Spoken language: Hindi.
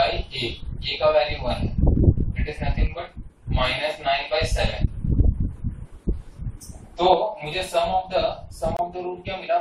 बाई ए ये का वैल्यू वन है it is nothing but minus nine by seven तो मुझे sum of the sum of the root क्या मिला